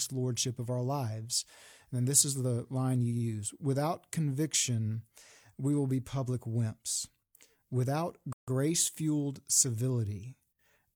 lordship of our lives. And this is the line you use without conviction, we will be public wimps. Without grace fueled civility,